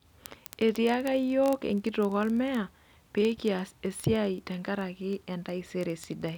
Etiaka yiok enkitok olmeya pee kias esia tenkaraki entaisere sidai.